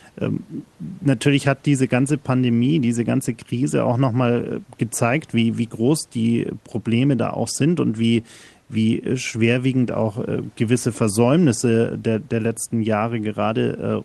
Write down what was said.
Ähm, natürlich hat diese ganze Pandemie, diese ganze Krise auch nochmal äh, gezeigt, wie, wie groß die Probleme da auch sind und wie, wie schwerwiegend auch äh, gewisse Versäumnisse der, der letzten Jahre gerade